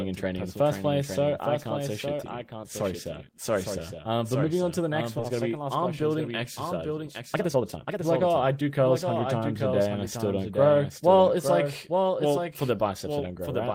into personal training and training in the first place. So I can't say shit to you. Sorry, sir. Sorry, sir. Um, but moving on to the next is going to be arm building exercises. I get this all the time. People like, oh, I do curls 100 times a day and I still don't grow. Well, it's like well, for their biceps, they don't grow, right?